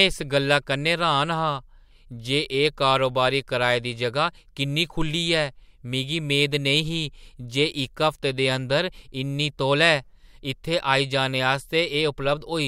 इस गल्लै कन्नै र्‌हान हा जे एह् कारोबारी कराए दी जगह किन्नी खुʼल्ली ऐ। मिगी मेद नेईं ही जे इक हफ्ते दे अंदर इन्ने तौले इत्थै आई जाने आस्तै एह् उपलब्ध होई